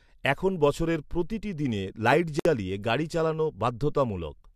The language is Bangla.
এখন বছরের প্রতিটি দিনে লাইট জ্বালিয়ে গাড়ি চালানো বাধ্যতামূলক।